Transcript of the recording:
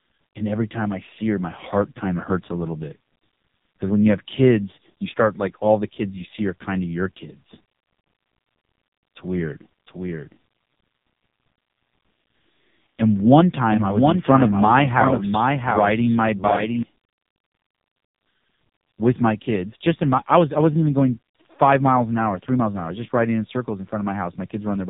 And every time I see her, my heart kind of hurts a little bit. Because when you have kids, you start like all the kids you see are kind of your kids. It's weird. And one time I was in front of my house riding my bike with my kids just in my i was i wasn't even going five miles an hour three miles an hour i was just riding in circles in front of my house my kids were on their